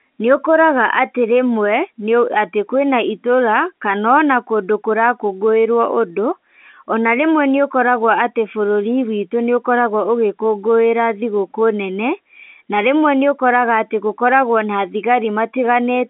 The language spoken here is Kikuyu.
nĩũkoraga atĩ rĩmwe, nĩ atĩ kwĩna itũra, kanona kũndũ kũrakũngũĩrwo ũndũ, ona rĩmwe nĩũkoragwo tĩ bũrũri witũ nĩũkoragwo ũgĩkũngũĩra thigũkũ nene, na rĩmwe nĩũkoraga atĩ gũkoragwo na thigari matiganĩte,